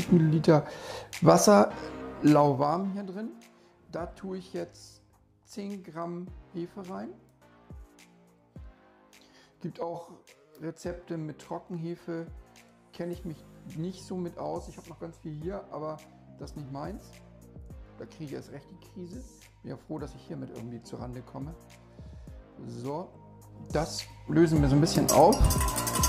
Milliliter Wasser lauwarm hier drin. Da tue ich jetzt 10 Gramm Hefe rein. Gibt auch Rezepte mit Trockenhefe, kenne ich mich nicht so mit aus. Ich habe noch ganz viel hier, aber das ist nicht meins. Da kriege ich erst recht die Krise bin ja froh, dass ich hiermit irgendwie zurande komme. So, das lösen wir so ein bisschen auf.